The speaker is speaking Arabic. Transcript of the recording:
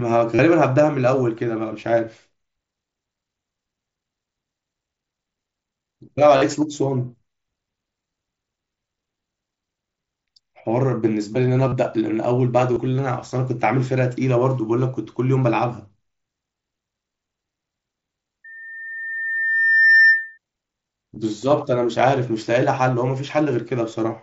غالبا هبداها من الاول كده بقى مش عارف بلعب على اكس بوكس حوار بالنسبه لي ان انا ابدا من اول بعد كل اللي انا اصلا أنا كنت عامل فرقه تقيله برضه بقول لك كنت كل يوم بلعبها بالظبط انا مش عارف مش لاقي لها حل هو مفيش حل غير كده بصراحه